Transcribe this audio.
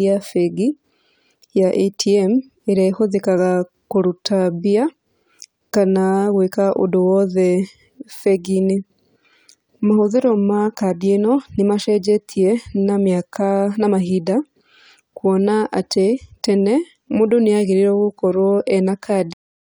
ya bengi ya ATM, ĩrĩa ĩhũthĩkaga kũruta mbia kana gwĩka ũndũ o wothe bengi-inĩ. Mahũthĩro ma kandi ĩno nĩmacenjetie na mĩaka na mahinda, kuona atĩ tene mũndũ nĩagĩrĩirwo gũkorwo ena kandi,